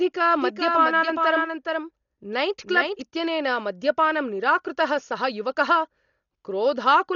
बह्वधिकमद्यपानानन्तरं nightclub इत्यनेन मद्यपानं निराकृतः सः युवकः क्रोधाकुलः